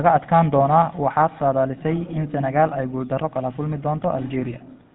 laga adkaan doonaa Waxaad saadaalisay in Senegal ay guuldaro kala kulmi doonto Algeria.